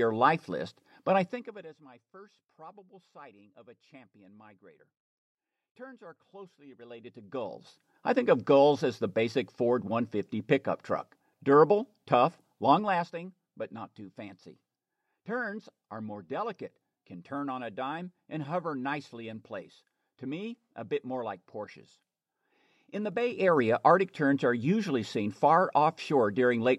your life list, but I think of it as my first probable sighting of a champion migrator. Terns are closely related to gulls. I think of gulls as the basic Ford 150 pickup truck durable, tough, long lasting, but not too fancy. Terns are more delicate, can turn on a dime, and hover nicely in place. To me, a bit more like Porsches. In the Bay Area, Arctic terns are usually seen far offshore during late